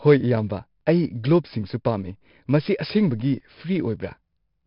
ꯍꯣꯏ ꯏꯌꯥꯝꯕ, ꯑꯩ ꯒ꯭ꯂꯣꯚꯁꯤꯡꯁꯨ ꯄꯥꯝꯃꯤ꯫ ꯃꯁꯤ ꯑꯁꯦꯡꯕꯒꯤ ꯐ꯭ꯔꯤ ꯑꯣꯏꯕ꯭ꯔꯥ?